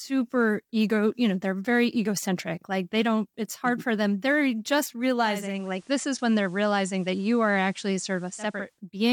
super ego, you know, they're very egocentric. Like they don't, it's hard mm-hmm. for them. They're just realizing, like, this is when they're realizing that you are actually sort of a separate being